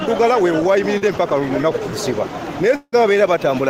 likaddugala wewayimiridde mpaka lunaku kusibwa naye babeera batambulatambula